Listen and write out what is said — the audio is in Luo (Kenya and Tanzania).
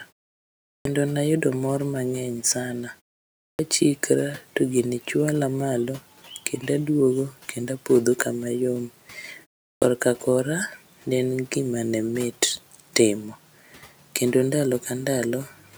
Kendo nayudo mor mang'eny sana. Kachikra to gini chwala malo kendadwogo kendapodho kama yom. Korka kora, ne en gima ne mit timo. Kendo ndalo ka ndalo,